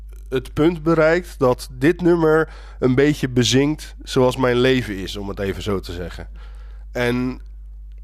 het punt bereikt dat dit nummer een beetje bezinkt zoals mijn leven is, om het even zo te zeggen. En